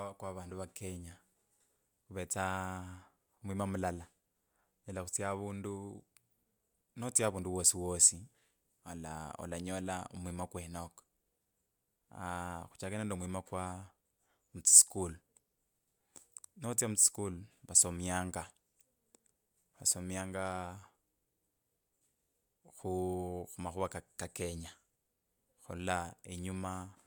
nolenjele